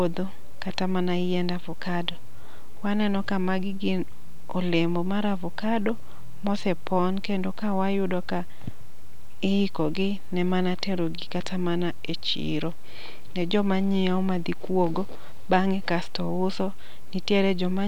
puodho kata mana yiend avocado. Wa neno ka magi gin olemo mar avocado mosepon. Kendo ka wayudo ka iikogi ne mana tero gi kata mana echiro. Ne joma nyiewo madhi kuogo bang'e kasto uso. Nitiere joma